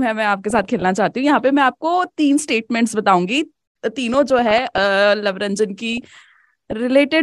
है मैं आपके साथ खेलना चाहती हूँ यहाँ पे मैं आपको तीन स्टेटमेंट्स बताऊंगी तीनों जो है लवरंजन की रिलेटेड